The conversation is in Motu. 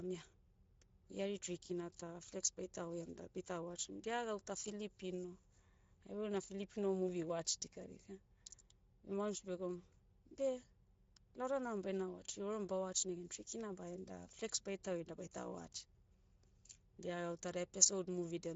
ia, oi ari tri kina ta, flex baita oiam da baita watchim dia gauta filipino. Aibe ouna filipino movie watch dikadika. mams begoum, beh, laudan nauram baina watch, ouram ba watch negen tri kina bahen da flex baita hoi da baita watch. Dia gauta da epesoud muvidia,